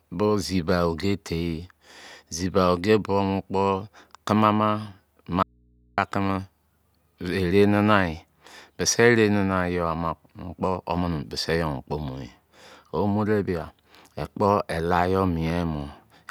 bo ziba oge tei yi. Ziba oge buomo kpo kimi maa kimi ere nana yi. Bisi erenana yọ ama kpo womini bisi yo mo kpo mu yi mi. Wo mu de bia, ekpo ela mien mi.